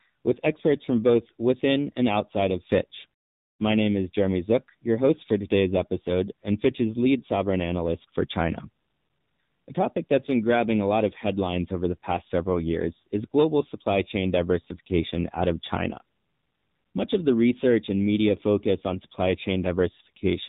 with experts from both within and outside of Fitch. My name is Jeremy Zook, your host for today's episode, and Fitch's lead sovereign analyst for China. A topic that's been grabbing a lot of headlines over the past several years is global supply chain diversification out of China. Much of the research and media focus on supply chain diversification